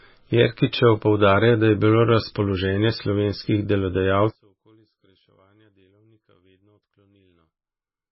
Jerkičeva poudarja, da je bilo razpoloženje slovenskih delodajalcev okoli skrajševanja delovnika vedno odklonilno.